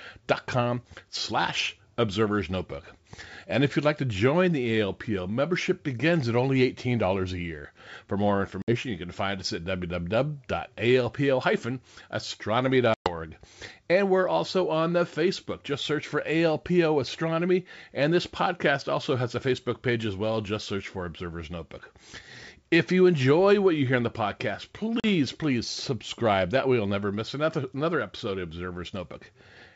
dot com slash observer's notebook. And if you'd like to join the ALPO, membership begins at only $18 a year. For more information, you can find us at www.alpo-astronomy.org. And we're also on the Facebook. Just search for ALPO Astronomy. And this podcast also has a Facebook page as well. Just search for Observer's Notebook. If you enjoy what you hear on the podcast, please, please subscribe. That way you'll never miss another, another episode of Observer's Notebook.